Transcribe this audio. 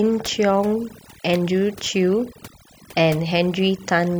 Cheong Andrew Chew and Henry Tan